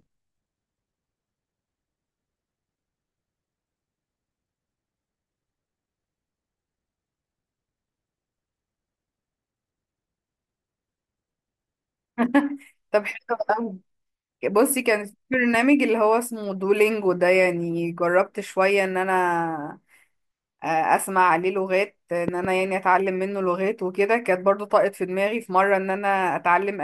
طب حلو بصي كان في برنامج اللي هو اسمه دولينجو ده يعني جربت شوية ان انا آه، اسمع عليه لغات ان انا يعني اتعلم منه لغات وكده كانت برضو طاقت في دماغي في مرة ان انا اتعلم